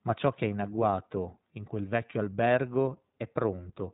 Ma ciò che è in agguato in quel vecchio albergo è pronto